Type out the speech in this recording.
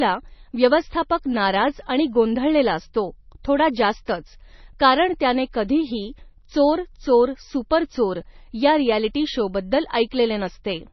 व्यवस्थापक नाराज आणि गोंधळलेला असतो, थोडा जास्तच, कारण त्याने कधीही 'चोर, चोर, सुपर चोर' या रिॲलिटी शोबद्दल ऐकलेले नसते.